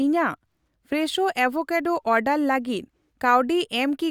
ᱤᱧᱟᱜ fresh avocado order ᱞᱟᱜᱤᱫ ᱠᱟᱹᱣᱰᱤ ᱮᱢ ᱠᱤ